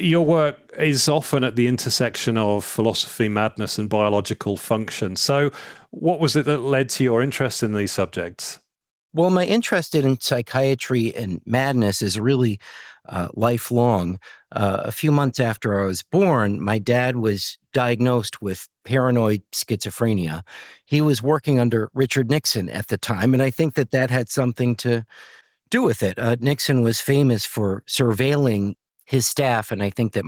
your work is often at the intersection of philosophy, madness, and biological function. So, what was it that led to your interest in these subjects? Well, my interest in psychiatry and madness is really uh, lifelong. Uh, a few months after I was born, my dad was diagnosed with paranoid schizophrenia. He was working under Richard Nixon at the time, and I think that that had something to do with it. Uh, Nixon was famous for surveilling his staff, and I think that